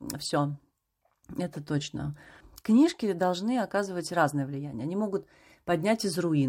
все, это точно. Книжки должны оказывать разное влияние. Они могут поднять из руин,